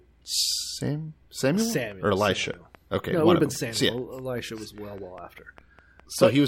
Sam, Samuel, Samuel or Elisha. Samuel. Okay. No, it would have been Samuel. So, Elisha was well, well after. So but, he was